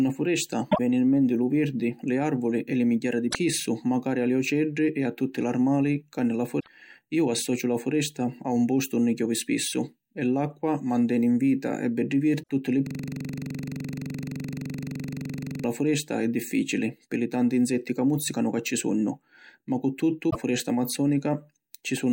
na furesta, veni in menti lu virdi, li arvuli e li migghiara di chissu, macari a li oceddi e a tutti l’armali ca ni la furesta Iu associu la furesta a un postu unni chiovi spissu, e l’acqua manteni in vita e beddi virdi tutti li la furesta è difficili pi li tanti insetti ca muzzicanu ca ci sunnu, ma cuttuttu Furesta Amazzonica, ci sunnu